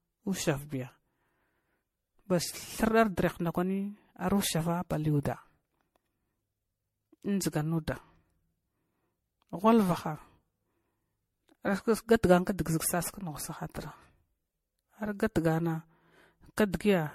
ushavbiya, baʒa thur dar da rah ar usrava bile uos dʒgan nuda ghalvaha argatgar kdgʒg sas kn ungwasahatra, ar gatgana kdgi